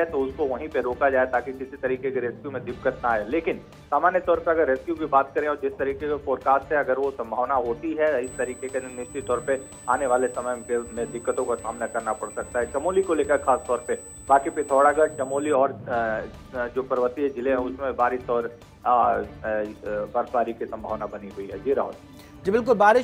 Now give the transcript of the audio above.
तो उसको वहीं पे रोका जाए ताकि किसी तरीके के रेस्क्यू में दिक्कत ना आए लेकिन सामान्य तौर पर अगर रेस्क्यू की बात करें और जिस तरीके के फोरकास्ट है अगर वो संभावना होती है इस तरीके के निश्चित तौर पे आने वाले समय में दिक्कतों का सामना करना पड़ सकता है चमोली को लेकर खास तौर पे बाकी पिथौरागढ़ चमोली और जो पर्वतीय जिले हैं उसमें बारिश और बर्फबारी की संभावना बनी हुई है जी राहुल जी बिल्कुल बारिश